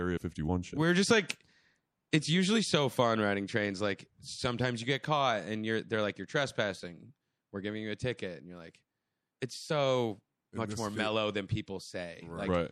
Area 51 shit. We're just like, it's usually so fun riding trains. Like sometimes you get caught and you're they're like you're trespassing. We're giving you a ticket, and you're like, it's so much more mellow than people say. Right. Like, right.